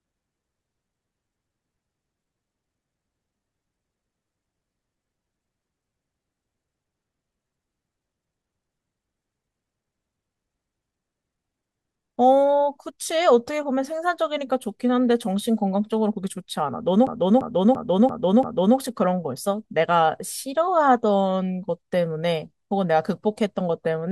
어, 그치. 어떻게 보면 생산적이니까 좋긴 한데 정신 건강적으로 그게 좋지 않아. 넌 혹시 그런 거 있어? 내가 싫어하던 것 때문에 혹은 내가 극복했던 것 때문에